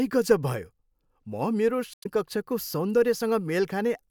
गजब भयो। म मेरो शयनकक्षको सौन्दर्यसँग मेल खाने